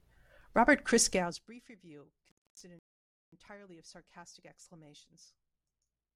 Robert Christgau's brief review consisted entirely of sarcastic exclamations.